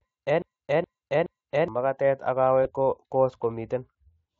magatet ak kaweek ko egos komiten